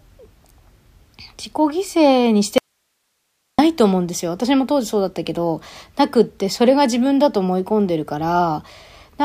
う自己犠牲にしてないと思うんですよ私も当時そうだったけどなくってそれが自分だと思い込んでるからな